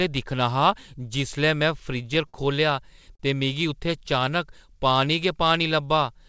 दिक्खना हा जिसलै में फ्रीजर खोह्‌लेआ ते मिगी उत्थै चानक पानी गै पानी लब्भा।